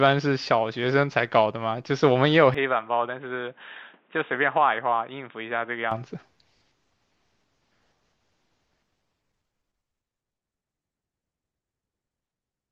般是小学生才搞的吗？就是我们也有黑板报，但是就随便画一画，应付一下这个样子。